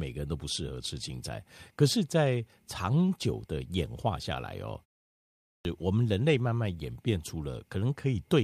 每个人都不适合吃青菜？可是，在长久的演化下来哦，我们人类慢慢演变出了可能可以对